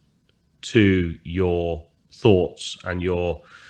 to your thoughts and your